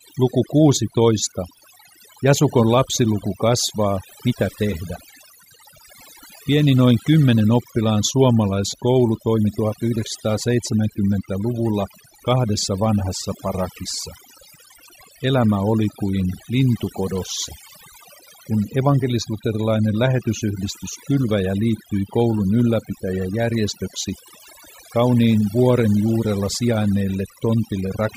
Luku 16. Jasukon lapsiluku kasvaa, mitä tehdä? Pieni noin kymmenen oppilaan suomalaiskoulu toimi 1970-luvulla kahdessa vanhassa parakissa. Elämä oli kuin lintukodossa. Kun evankelisluterilainen lähetysyhdistys Kylväjä liittyi koulun ylläpitäjäjärjestöksi – Kauniin vuoren juurella sijainneelle tontille